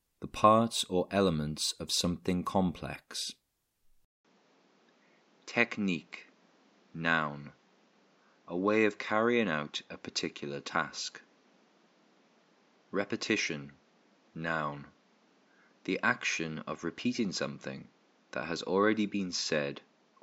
the parts or elements of something complex. Technique, noun, a way of carrying out a particular task. Repetition, noun, the action of repeating something that has already been said